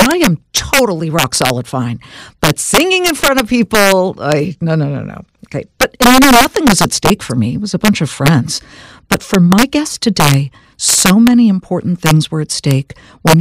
I am totally rock solid fine. But singing in front of people, I, no, no, no, no. Okay. But, and you know, nothing was at stake for me. It was a bunch of friends. But for my guest today, so many important things were at stake when